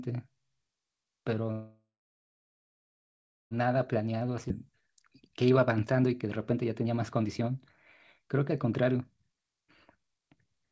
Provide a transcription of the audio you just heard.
pero nada planeado, así que iba avanzando y que de repente ya tenía más condición. Creo que al contrario,